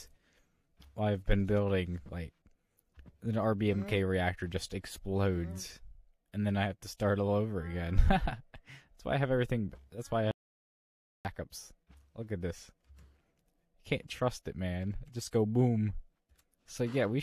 I've been building like an RBMK mm-hmm. reactor just explodes, mm-hmm. and then I have to start all over again. that's why I have everything. That's why I backups. Look at this. Can't trust it, man. Just go boom. So yeah, we